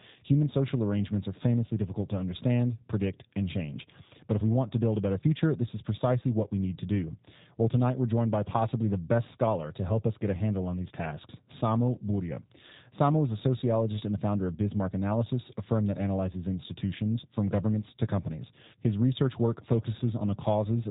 Human social arrangements are famously difficult to understand, predict, and change. But if we want to build a better future, this is precisely what we need to do. Well, tonight we're joined by possibly the best scholar to help us get a handle on these tasks, Samo Burja. Samo is a sociologist and the founder of Bismarck Analysis, a firm that analyzes institutions, from governments to companies. His research work focuses on the causes of